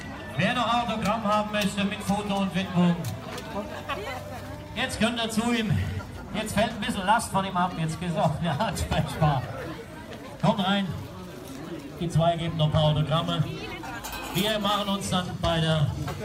haben möchte mit Foto und Widmung. Jetzt könnt ihr zu ihm. Jetzt fällt ein bisschen Last von ihm ab. Jetzt gesagt, auch der ansprechbar. Kommt rein. Die zwei geben noch ein paar Autogramme. Wir machen uns dann bei der